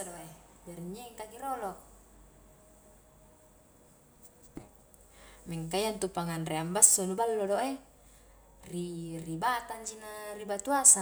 doe, jari nyengkaki rolo, mingka iya intu pangngangreang basso nu ballo doe, ri-ri batangji na ri batuasang,